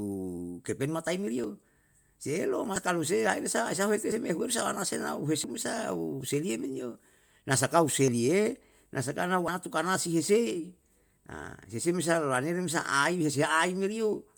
kepen mata re me riyo, elo masa kalu sei hisa se me mete seme hueru salanase nau uheseru sa useriye men yo, na sakau seriye, na saka na wanatu kanasi hesei, se si me sa laneri me sa'ai bisa si aimeri yo,